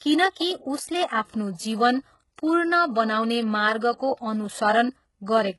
किनकि उसले आफ्नो जीवन पूर्ण बनाउने मार्गको अनुसरण गरेको